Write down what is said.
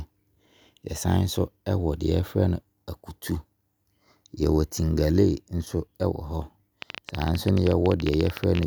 Yɛsan nso ɛwɔ deɛ yɛfrɛ no sɛ akutu. Yɛwɔ tingalee nso ɛwɔ hɔ. Saa nso ne yɛwɔ deɛ yɛfrɛ no